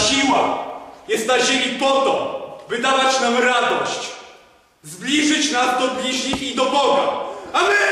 siła jest na ziemi po to, by dawać nam radość, zbliżyć nas do bliźnich i do Boga.